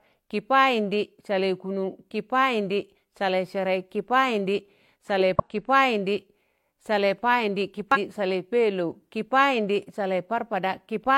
kị payịndị salẹị kụnụṇ, kị payịndị salẹị sẹrẹị, kị payịndị salẹị kị payịndị salẹị payịndị, kị payịndị salẹị pẹlọu, kị payịndị salẹị parpada,